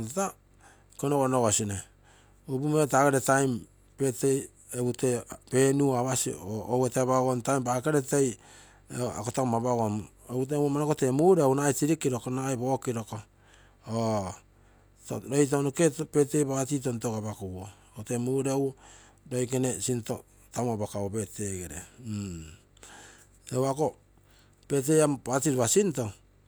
taa time apasi pakere toi apagom tee ugusie ke mureugu nagai three o'clock naga four o'clock loi tounoke birthday tontoge apa kuguo, ton togegere ugusie mureugu.